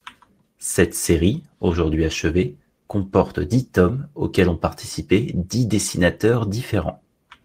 Cette série, aujourd'hui achevée, comporte dix tomes auxquels ont participé dix dessinateurs différents.